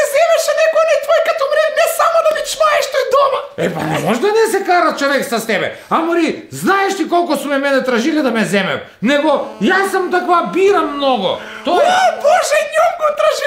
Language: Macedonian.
Е, па не може да не се кара човек со тебе. А мори, знаеш ли колко ме мене тражиле да ме земем? Него, јас сам таква бирам много. Тој... О, Боже, њом го тражиле.